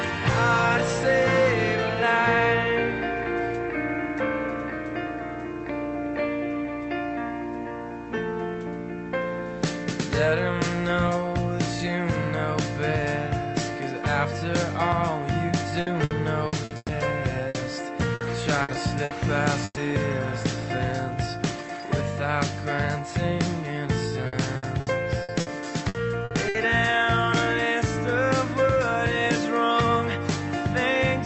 all